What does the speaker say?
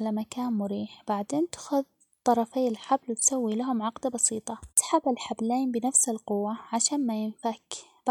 على مكان مريح، بعدين تاخذ طرفي الحبل وتسوي لهم عقدة بسيطة تسحب الحبلين بنفس القوة عشان ما ينفعك